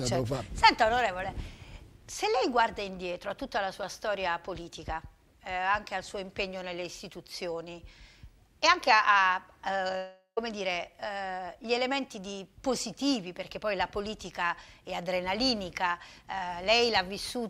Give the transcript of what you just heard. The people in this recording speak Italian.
è stato certo. fatto. Senta onorevole, se lei guarda indietro a tutta la sua storia politica, eh, anche al suo impegno nelle istituzioni, e anche a, a Uh, come dire, uh, gli elementi di positivi, perché poi la politica è adrenalinica, uh, lei l'ha vissuta